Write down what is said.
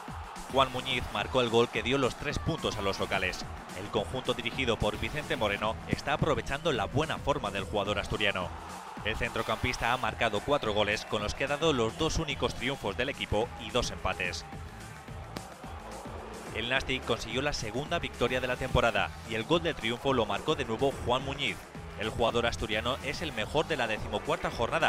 Juan Muñiz marcó el gol que dio los tres puntos a los locales. El conjunto dirigido por Vicente Moreno está aprovechando la buena forma del jugador asturiano. El centrocampista ha marcado cuatro goles con los que ha dado los dos únicos triunfos del equipo y dos empates. El Nastic consiguió la segunda victoria de la temporada y el gol de triunfo lo marcó de nuevo Juan Muñiz. El jugador asturiano es el mejor de la decimocuarta jornada